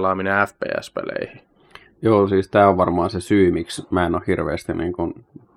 videopelaaminen FPS-peleihin. Joo, siis tämä on varmaan se syy, miksi mä en ole hirveästi niin kun